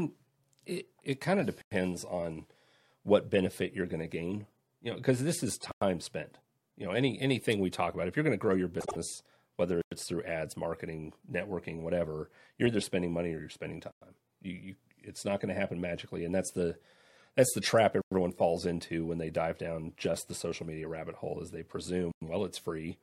it it kind of depends on what benefit you're going to gain. You know, because this is time spent. You know, any anything we talk about, if you're going to grow your business, whether it's through ads, marketing, networking, whatever, you're either spending money or you're spending time. You, you it's not going to happen magically, and that's the that's the trap everyone falls into when they dive down just the social media rabbit hole is they presume well it's free